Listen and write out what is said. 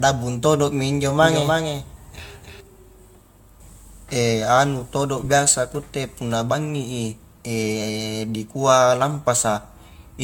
a'dabbung todomi injo mange, anu todo biaskutte punna bangi i dikua lampasa,